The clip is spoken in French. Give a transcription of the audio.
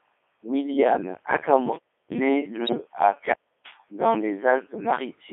William Accambray le à dans les Alpes-Maritimes.